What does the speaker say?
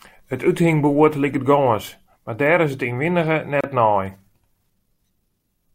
It úthingboerd liket gâns, mar dêr is 't ynwindige net nei.